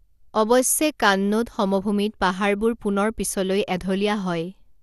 অৱশ্যে, কান্নোদ সমভূমিত পাহাৰবোৰ পুনৰ পিছলৈ এঢলীয়া হয়।